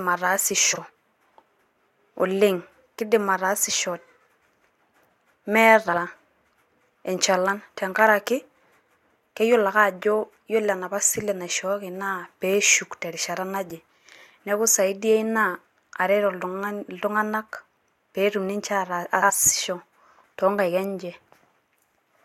ataasisho oleng. Kidim ataasisho ,eeta enchalan tenkaraki keyiolo ake ajo yiolo enapa sile naishooki naa pee eshuk terishata naje. Niaku esaidia ina aret oltung`ani, iltung`anak pee etum ninche ataasisho too nkaik enche.